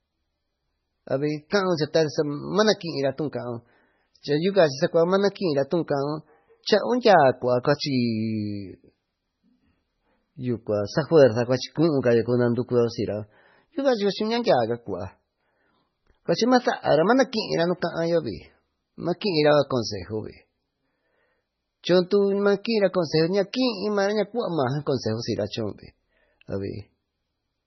Sacuaa saama nakiyra tuú caaún chaa yuu cachi saa cua maanakiyra too caaun chaa cuaa cuachysa fuerza cue cuuyo cunaa ducuyo siyra yuú cachi cue ñadyaca cua cuachy maa saara maa nakiyra yucua consigo vi choo tu maakiyra consejo choo ña cuba maasee consejo siyra bi